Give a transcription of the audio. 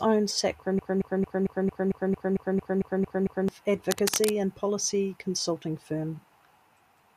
own Sacramento, advocacy and policy consulting firm.